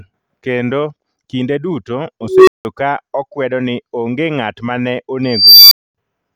kendo kinde duto ka okwedo ni onge ng’at ma ne